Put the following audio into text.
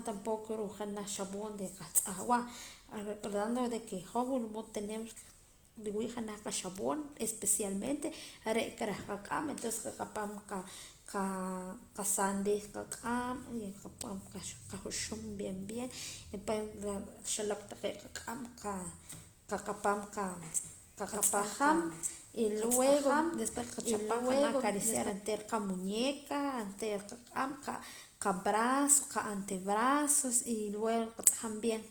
re' aka ruu' junaj xapoon reh qahtz'ajwaa recordando que hoj wula mood tenemos riwii' junaj qaxapoon especialmente re' aka reh qaq'aab' qasaam riij qaq'aab' y qaqapaam qajuxuum bien bien chi xe'leek qaq'aab' qaqapaam qatz'ajaam y luego despues qachapaam acariar oontera qamuñeca oontera qaq'aab' qabrazo qatebrazo y luego qatz'ajaam bien